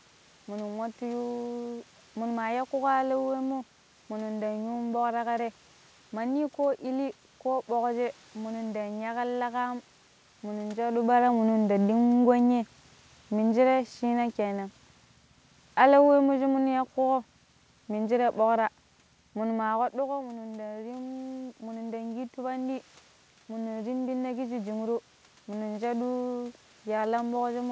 munu ma tu yu munu ma yaƙƙuƙo alauwemo munu ɗang yun ɓuƙra ka te manɗi ko ili ko ɗogche minun ɗang yaƙla ka am minun shaɗu ɓara minun da ɗin gon ye minjire shina ke nan, alauwe mu shinu yaƙƙuƙo minjire ɓokra minun ma bwattuƙon munun ɗang ɗin munu ɗang ƙittu panɗi minun riɗɗina kishi jinro munu shaɗu yaklan bogche mo